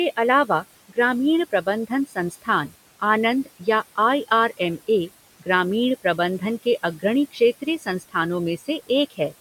अलावा, ग्रामीण प्रबंधन संस्थान, आनंद या आई आर एम ए ग्रामीण प्रबंधन के अग्रणी क्षेत्रीय संस्थानों में से एक है।